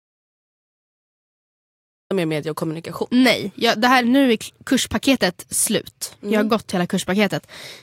mer media och kommunikation. Nej, jag, det här, nu är kurspaketet slut. Mm. Jag har mm. gått hela kurspaketet.